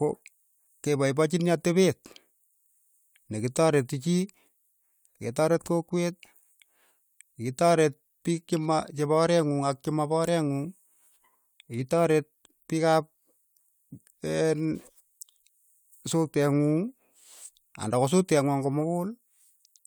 ko ke paipachini atepet ne kitareti chii, ke taret kokweet, itaret piik che mo che po oreet ng'ung ak che mo po oreet ng'ung, itoret piik ap en' suteeng'ung, anda ko suteengwong' ko mukul,